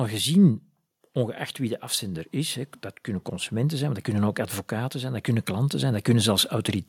al gezien ongeacht wie de afzender is, hè, dat kunnen consumenten zijn, maar dat kunnen ook advocaten zijn, dat kunnen klanten zijn, dat kunnen zelfs autoriteiten